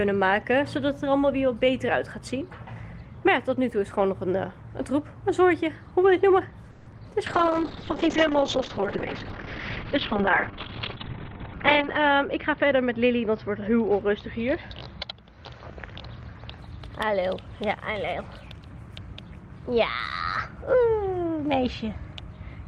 kunnen maken, zodat het er allemaal weer wat beter uit gaat zien. Maar ja, tot nu toe is het gewoon nog een, eh, een troep, een soortje, hoe wil je het noemen? Het is gewoon nog niet helemaal zoals het hoort te wezen. Dus vandaar. En ehm, ik ga verder met Lily, want ze wordt heel onrustig hier. Hallo. Ja, hallo. Ja. Oeh, meisje.